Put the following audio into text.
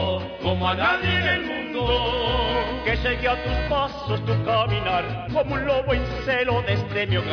como a nadie en el mundo que a tus pasos, tu caminar, como un lobo en celo desde mi hogar,